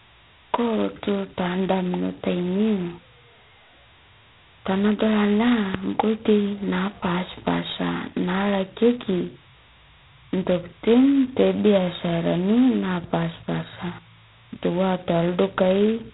kolotu taa ndamunot ainei nkoitoi napaashipaasha naalakieki ntokiting tebiasharani napaashipaasha tooldukai